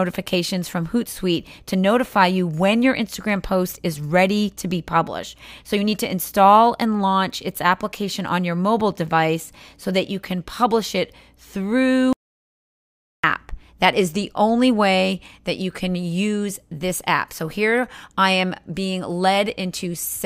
notifications from Hootsuite to notify you when your Instagram post is ready to be published. So you need to install and launch its application on your mobile device so that you can publish it through app. That is the only way that you can use this app. So here I am being led into set